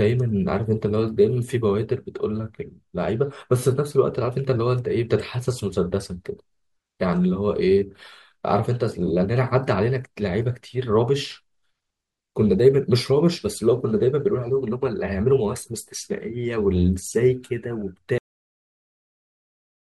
دايما عارف انت اللي هو دايما في بوادر بتقول لك اللعيبه بس في نفس الوقت عارف انت اللي هو انت ايه بتتحسس مسدسا يعني اللي هو ايه عارف انت لاننا عدى علينا كت- لعيبه كتير رابش كنا دايما مش رابش بس اللي هو كنا دايما بنقول عليهم اللي هم اللي هيعملوا مواسم استثنائيه والازاي كده وبتاع